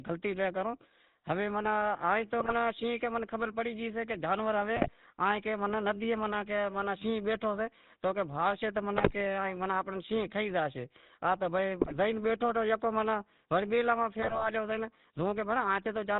گلتی ناں کروں ہوے ائیں تو شینہں کہے منیں خبر پڑی گئی سے کہ جانور ہوے ندیئے ماناں کہ شینہں بیٹھو سے تو بھاوشے تو ماناں شینہں ام نیں کھاوے زائیشے، زائی بیٹھو یکو ماناں وری بیلاں ماہ پھیرو ہالیو سے کہ زوئوں کہ ہاتے تو